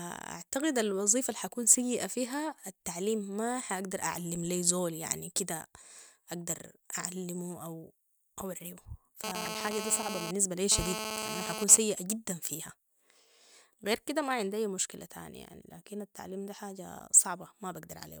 أعتقد أن الوظيفة الحأكون سيئة فيها التعليم ما حأقدر أعلم لي زول يعني كده اقدر أعلمه أو أرويو فالحاجه دي صعبه بالنسبة لي شديد يعني انا حاكون سيئة جدا فيها ،غير كده انا ما عندي أي مشكلة تاني يعني لكن التعليم ده حاجه صعبه ما بقدر عليو